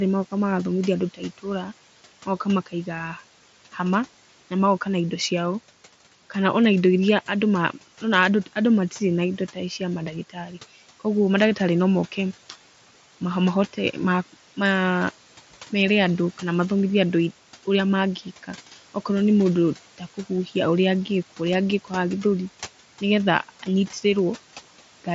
moka magathomithia andũ ta itũũra, magoka makaiga hama, na magoka na indo ciao, kana ona indo irĩa andũ andũ matirĩ na indo ta ici cia mandagĩtarĩ. Kũguo mandagĩtarĩ no moke mahote, mere andũ kana mathomithie andũ ũrĩa mangĩka. Okorwo nĩ mũndũ ta kũhuhia ũrĩa angĩkwo. Ũrĩa angĩkwo haha gĩthũri, nĩgetha anyitĩrĩrwo